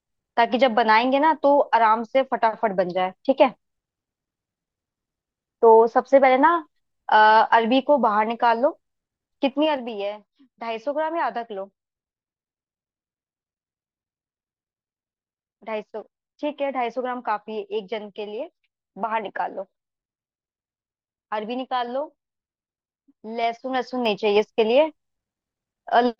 ताकि जब बनाएंगे ना तो आराम से फटाफट बन जाए ठीक है तो सबसे पहले ना अ, अरबी को बाहर निकाल लो कितनी अरबी है ढाई सौ ग्राम या आधा किलो ढाई सौ ठीक है ढाई सौ ग्राम काफी है एक जन के लिए बाहर निकाल लो अरबी निकाल लो लहसुन लहसुन नहीं चाहिए इसके लिए अ,